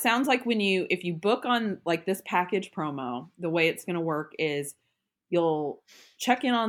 sounds like when you if you book on like this package promo the way it's going to work is you'll check in